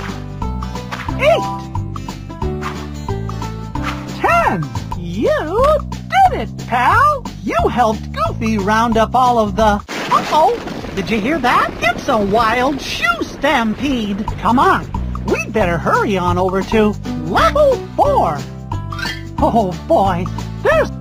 You did it, pal! You helped Goofy round up all of the... Uh-oh! Did you hear that? It's a wild shoe stampede. Come on, we'd better hurry on over to level four. Oh boy, there's